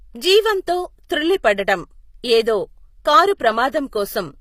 జీవంతో తృళ్ళిపడడం ఏదో కారు ప్రమాదం కోసం